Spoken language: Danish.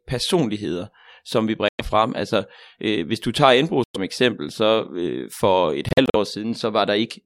personligheder, som vi bringer frem. Altså, øh, hvis du tager Enbro som eksempel, så øh, for et halvt år siden, så var der ikke